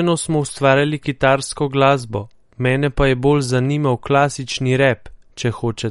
smo ustvarjali kitarsko glasbo, mene pa je bolj zanimal klasični rap, če hočete.